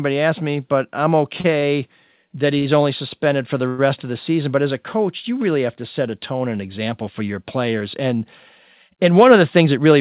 anybody asked me but I'm okay that he's only suspended for the rest of the season but as a coach you really have to set a tone and example for your players and and one of the things that really